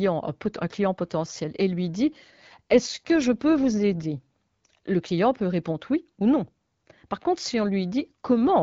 un client potentiel et lui dit, est-ce que je peux vous aider le client peut répondre oui ou non. Par contre, si on lui dit comment